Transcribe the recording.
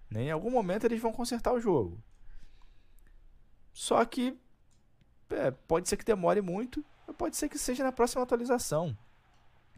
Né? Em algum momento eles vão consertar o jogo. Só que é, pode ser que demore muito, pode ser que seja na próxima atualização.